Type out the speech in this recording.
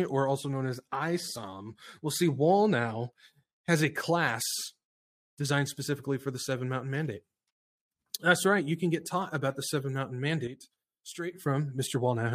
or also known as ISOM, we'll see Wallnau has a class designed specifically for the Seven Mountain Mandate. That's right, you can get taught about the Seven Mountain Mandate straight from Mr. Wallnau